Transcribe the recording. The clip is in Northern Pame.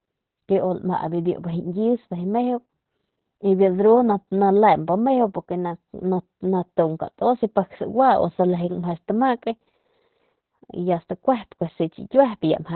u lama biu bijiy ñkius y biu dru ni lemp meju ni tung katus pik sagua u meje salejeng meje stamake kue stakuep y ji chikuep y u